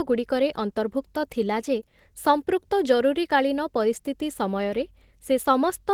ଅନ୍ତର୍ଭୁକ୍ତ ଥିଲା ଯେ, ସମ୍ପୃକ୍ତ ଜରୁରୀକାଳୀନ ପରିସ୍ଥିତି ସମୟରେ, ସେ ସମସ୍ତ